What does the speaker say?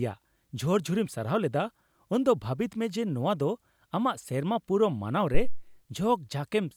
ᱨᱮᱭᱟᱜ ᱡᱷᱚᱨᱡᱷᱚᱨᱤᱢ ᱥᱟᱨᱦᱟᱣ ᱞᱮᱫᱟ, ᱩᱱᱫᱚ ᱵᱷᱟᱹᱵᱤᱛᱢᱮ ᱡᱮ ᱱᱚᱶᱟ ᱫᱚ ᱟᱢᱟᱜ ᱥᱮᱨᱢᱟ ᱯᱩᱨᱟᱹᱣ ᱢᱟᱱᱟᱣᱨᱮ ᱡᱷᱚᱠᱼᱡᱷᱟᱠᱮᱢ